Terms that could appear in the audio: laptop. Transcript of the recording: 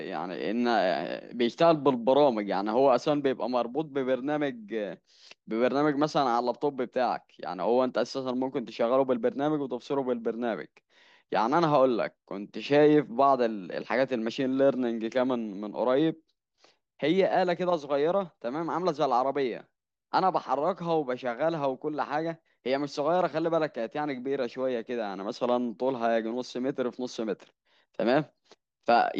يعني ان بيشتغل بالبرامج يعني هو اساسا بيبقى مربوط ببرنامج ببرنامج مثلا على اللابتوب بتاعك يعني هو انت اساسا ممكن تشغله بالبرنامج وتبصره بالبرنامج يعني انا هقول لك كنت شايف بعض ال- الحاجات الماشين ليرنينج كمان من قريب هي آلة كده صغيرة تمام عاملة زي العربية أنا بحركها وبشغلها وكل حاجة هي مش صغيرة خلي بالك كانت يعني كبيرة شوية كده يعني مثلا طولها يجي نص متر في نص متر تمام فيعني